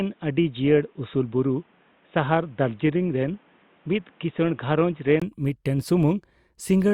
ᱟᱹᱰᱤ ᱡᱤᱭᱟᱹᱲ ᱩᱥᱩᱞ ᱵᱩᱨᱩ ᱥᱟᱦᱟᱨ ᱫᱟᱨᱡᱤᱞᱤᱝ ᱨᱮᱱ ᱢᱤᱫ ᱠᱤᱥᱟᱹᱬ ᱜᱷᱟᱨᱚᱸᱡᱽ ᱨᱮᱱ ᱢᱤᱫᱴᱮᱱ ᱥᱩᱢᱩᱝ ᱥᱤᱜᱟᱸᱲ